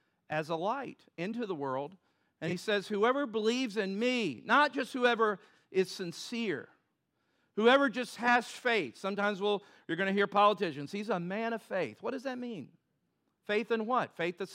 as a light into the world. And he says, Whoever believes in me, not just whoever is sincere, whoever just has faith. Sometimes we'll, you're going to hear politicians, he's a man of faith. What does that mean? Faith in what? Faith the